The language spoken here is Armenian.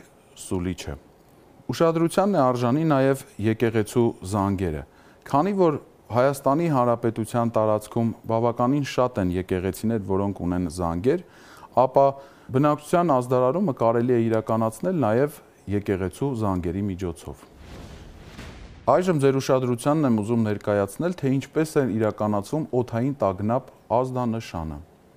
Սուլիչը։ Ուշադրությանն է արժանի նաև եկեղեցու զանգերը։ Քանի որ Հայաստանի Հանրապետության տարածքում բավականին շատ են եկեղեցիներ, որոնք ունեն զանգեր, ապա բնակչության ազդարարումը կարելի է իրականացնել նաև եկեղեցու զանգերի միջոցով։ Այժմ ձեր ուշադրությանն եմ ուզում ներկայացնել, թե ինչպես է իրականացվում օթային տագնապ ազդանշանը։